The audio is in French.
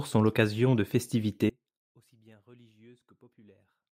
sont l’occasion de festivités